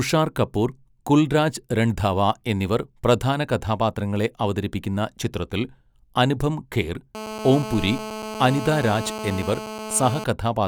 തുഷാർ കപൂർ, കുൽരാജ് രൺധാവ എന്നിവർ പ്രധാന കഥാപാത്രങ്ങളെ അവതരിപ്പിക്കുന്ന ചിത്രത്തിൽ അനുപം ഖേർ, ഓം പുരി, അനിത രാജ് എന്നിവർ സഹകഥാപാത്രങ്ങളെ